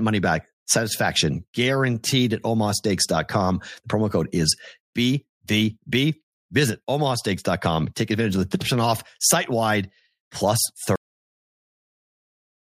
money back satisfaction, guaranteed at omahasteaks.com. The promo code is BVB. Visit omahasteaks.com. Take advantage of the 50% off site wide plus